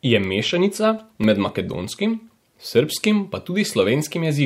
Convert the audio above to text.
Je mešanica med makedonskim, srbskim, pa tudi slovenskim